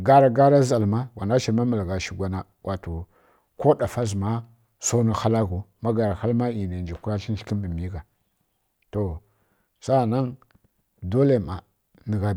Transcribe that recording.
gara gara zalǝ ma wana shirǝ ma malǝgha shǝgwa na ko ɗafa zǝ ma wsa wnu zǝma ghau don ma nǝ gha zǝm ma nǝ njikwugla tlǝ tlǝ mbǝ migha saanan dolai ˈma nǝgha